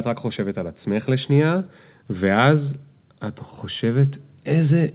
רק חושבת על עצמך לשנייה, ואז את חושבת, איזה